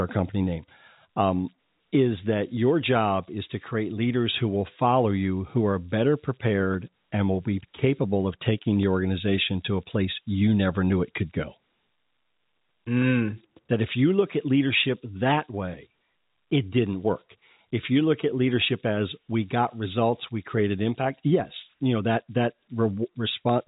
our company name, um, is that your job is to create leaders who will follow you, who are better prepared and will be capable of taking the organization to a place you never knew it could go. Mm. That if you look at leadership that way, it didn't work. If you look at leadership as we got results, we created impact. Yes, you know that that re- response,